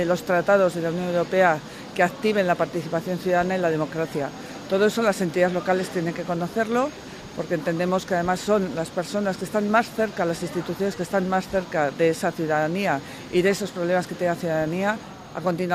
los tratados de la Unión Europea que activen la participación ciudadana y la democracia. Todo eso las entidades locales tienen que conocerlo porque entendemos que además son las personas que están más cerca, las instituciones que están más cerca de esa ciudadanía y de esos problemas que tiene la ciudadanía, a continuación